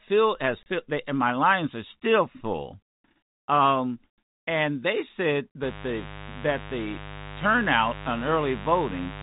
Phil as filled, they, and my lines are still full. Um, and they said that the that the turnout on early voting